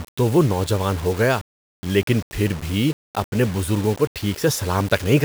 تو وہ نوجوان ہو گیا لیکن پھر بھی اپنے بزرگوں کو ٹھیک سے سلام تک نہیں کر